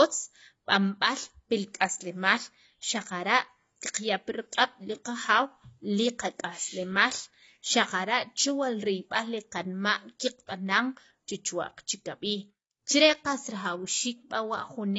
otz b'anb'al pil k'aslemaal xaqara' qaqya' pir q'ab' li qajaw li qak'aslemaal xaqara' chewa' li qariyb'al qanma' qiqb'anan che chuwa'q che kab'ij che qas rajawxiik b'awa' jun